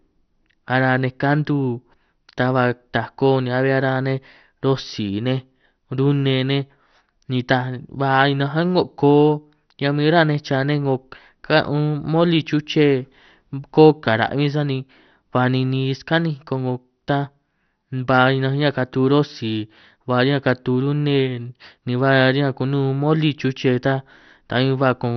ara nej kantu, ta ba taaj koo ni ara ara nej rosi nej rune nej ni taaj ba inaj ango koo, ñan huin ruhua nej cha nej 'ngo kan' inn moli chuche koo kara' huin sani ba ninin skanínj ko'ngo ta, ba ninanj ñan katu rosi ba ñan katu rune ni ba riñan kunun moli chuche, ta ta hiu ba